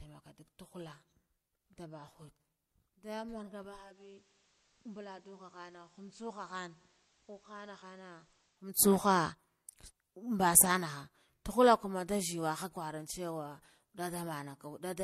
tamaka duk tuhula da bahud, nda manga bahabe combaduha hanu humtsa ha han uhana hana umtsaha ambasa naha tahalakam nde zewaha karan ciwa wadda ndu manaka waddan